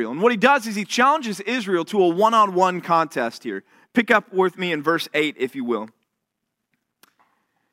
And what he does is he challenges Israel to a one on one contest here. Pick up with me in verse 8, if you will.